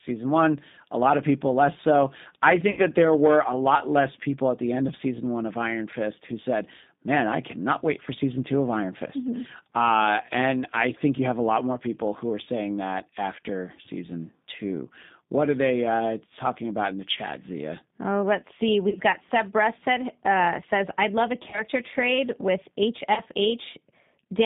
season one. A lot of people less so. I think that there were a lot less people at the end of season one of Iron Fist who said, man, I cannot wait for season two of Iron Fist. Mm-hmm. Uh, and I think you have a lot more people who are saying that after season two. What are they uh, talking about in the chat, Zia? Oh, let's see. We've got Seb Russ said, uh, says, I'd love a character trade with HFH,